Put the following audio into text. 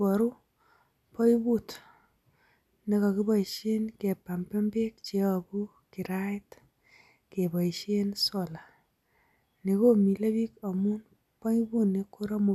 koboru baibut ne kogiboisien kebamben beek che yobu kirait, keboisien solar. Ni komile biik amun baibuni koromu